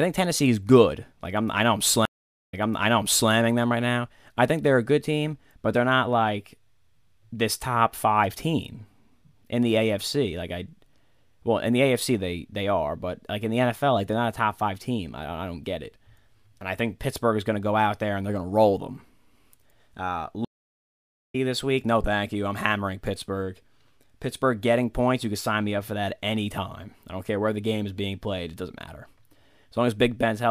think Tennessee is good. Like I'm, I know I'm slamming them right now. I think they're a good team, but they're not like this top five team in the AFC. Like I, well, in the AFC they they are, but like in the NFL, like they're not a top five team. I, I don't get it, and I think Pittsburgh is going to go out there and they're going to roll them. Uh, Lou this week. No, thank you. I'm hammering Pittsburgh. Pittsburgh getting points. You can sign me up for that anytime. I don't care where the game is being played. It doesn't matter. As long as Big Ben's